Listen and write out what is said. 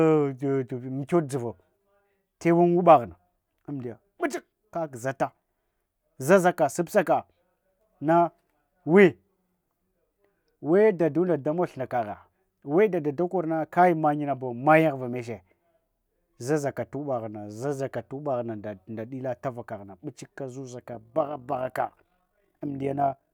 mikyoɗ dzva tenlan uɓaghana amdiya mɓichika kak zata zazaka sabsaka nawi we dadunda da mog thn nda kagha, we dadunda da korna mannyana bo maya anghava meche zazaka ta uɓa ghna zazaka ta uɓa ghna nda ɗila tavak. Kaghna mbichik zuzaka bagha baghaka amdiyana